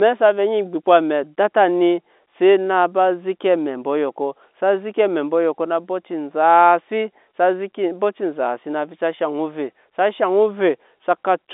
amɛk sa vɛ eni gbikpa amɛ data ni se na ba zeki amɛ mbɔ eyɔkɔ sa zeki amɛ mbɔ eyɔkɔ na bɔtci enzaasi sa zeki bɔtci enzasi na vica shaŋ ovet sa shaŋ ovet saka